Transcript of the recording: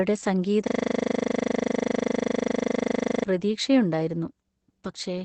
സംഗീത പ്രതീക്ഷയുണ്ടായിരുന്നു. പക്ഷെ!